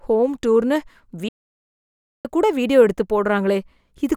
home டூர்னு, கூட video எடுத்து போடறாங்களே... இதுக்கு